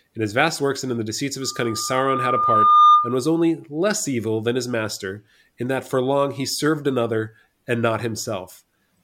in his vast works and in the deceits of his cunning, Sauron had a part, and was only less evil than his master, in that for long he served another and not himself.